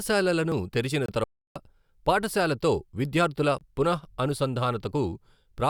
పాఠశాలలను తెరిచిన పాఠశాలతో విద్యార్ధుల పునః అనుసంధానతకు